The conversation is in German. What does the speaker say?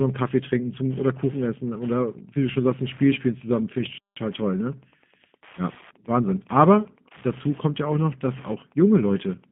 so einen Kaffee trinken zum, oder Kuchen essen oder wie du schon sagst, ein Spiel spielen zusammen, finde ich total toll, ne? Ja, Wahnsinn. Aber dazu kommt ja auch noch, dass auch junge Leute